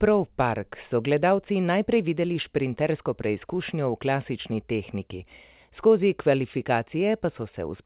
Prov Park so gledalci najprej videli šprintersko preizkušnjo v klasični tehniki, skozi kvalifikacije pa so se